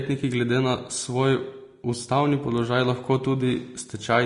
odvetniki glede na svoj ustavni položaj lahko tudi stečajni